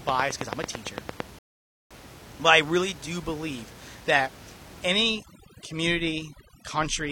biased because I'm a teacher. But I really do believe that any community, country,